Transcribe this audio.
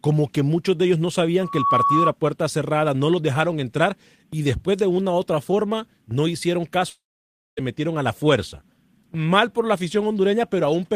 como que muchos de ellos no sabían que el partido era puerta cerrada, no los dejaron entrar y después de una u otra forma no hicieron caso metieron a la fuerza. Mal por la afición hondureña, pero aún